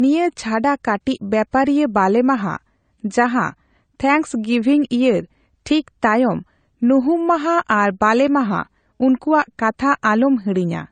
ᱱᱤᱭᱟᱹ ᱪᱷᱟᱰᱟ ᱠᱟᱹᱴᱤᱡ ᱵᱮᱯᱟᱨᱤᱭᱟᱹ ᱵᱟᱞᱮᱢᱟᱦᱟ, ᱡᱟᱦᱟ ᱛᱷᱮᱝᱠᱚᱥᱜᱤᱵᱷᱤᱝᱭᱮᱨ ᱴᱷᱤᱠ ᱛᱟᱭᱢ ᱧᱩᱦᱩᱢᱢᱟᱦᱟ ᱟᱨ ᱵᱟᱞᱮᱢᱟᱦᱟ, ᱩᱱᱠᱚᱣᱟᱜ ᱠᱟᱛᱷᱟ ᱟᱞᱩᱢ ᱦᱤᱲᱤᱧᱟ᱾